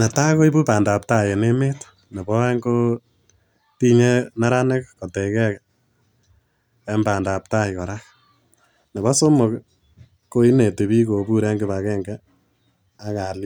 Netai koibu bandap tai en emet ak Nebo aeng kokonu kipagenge eng